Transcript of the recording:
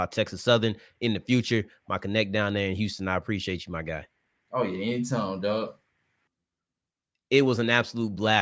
Texas Southern in the future. My connect down there in Houston, I appreciate you, my guy. Oh yeah, anytime, dog. It was an absolute blast